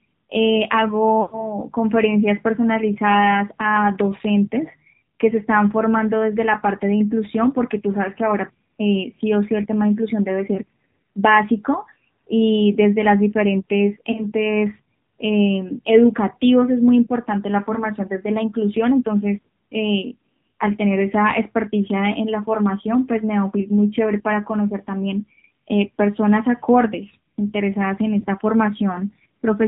eh, hago conferencias personalizadas a docentes que se están formando desde la parte de inclusión, porque tú sabes que ahora eh, sí o sí el tema de inclusión debe ser básico y desde las diferentes entes eh, educativos es muy importante la formación desde la inclusión, entonces... eh, al tener esa experticia en la formación, pues me da un clic muy chévere para conocer también eh, personas acordes interesadas en esta formación